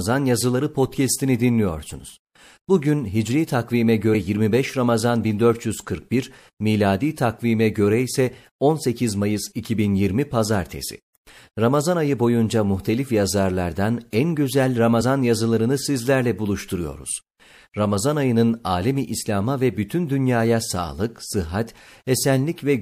Ramazan Yazıları Podcast'ini dinliyorsunuz. Bugün Hicri takvime göre 25 Ramazan 1441, miladi takvime göre ise 18 Mayıs 2020 Pazartesi. Ramazan ayı boyunca muhtelif yazarlardan en güzel Ramazan yazılarını sizlerle buluşturuyoruz. Ramazan ayının alemi İslam'a ve bütün dünyaya sağlık, sıhhat, esenlik ve